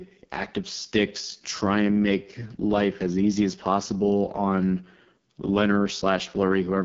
active sticks, try and make life as easy as possible on Lehner slash Fleury, whoever